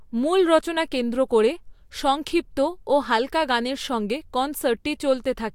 মূল রচনা কেন্দ্র করে, সংক্ষিপ্ত ও হালকা গানের সঙ্গে কনসার্টটি চলতে থাকে।